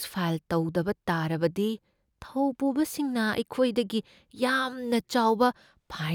file ꯇꯧꯗꯕ ꯇꯥꯔꯕꯗꯤ, ꯊꯧꯄꯨꯕꯁꯤꯡꯅ ꯑꯩꯈꯣꯏꯗꯒꯤ ꯌꯥꯝꯅ ꯆꯥꯎꯕ ꯐꯥꯏꯟ